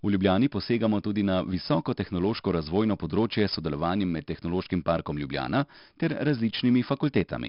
V Ljubljani posegamo tudi na visokotehnološko razvojno področje s sodelovanjem med Tehnološkim parkom Ljubljana ter različnimi fakultetami.